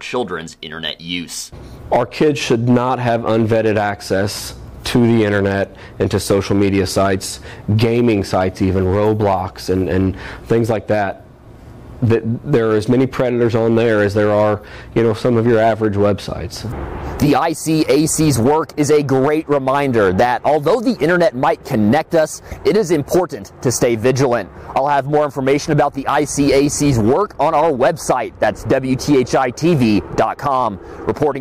children's internet use. Our kids should not have unvetted access to the internet and to social media sites, gaming sites, even Roblox and, and things like that. That there are as many predators on there as there are, you know, some of your average websites. The ICAC's work is a great reminder that although the internet might connect us, it is important to stay vigilant. I'll have more information about the ICAC's work on our website. That's WTHITV.com. Reporting